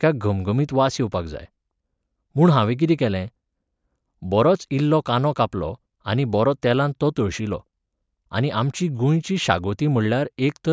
घमघमीत वास येवपाक जाय. म्हूण हांवें कितें केलें? बरोच इल्लो कांदो कापलो आनी बरो तेलांत तो तळशिलो. आनी आमची गोंयची शागोती म्हणल्यार तर एक